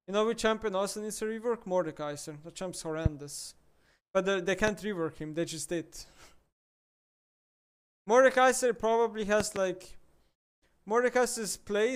You know which champion also needs a rework? Mordekaiser. The champ's horrendous. But they can't rework him, they just did. Mordekaiser probably has like Mordekaiser's place